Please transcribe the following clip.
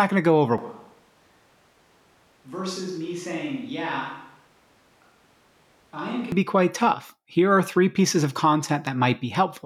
not going to go over well. Versus me saying, yeah, Buy-in can be quite tough. Here are three pieces of content that might be helpful.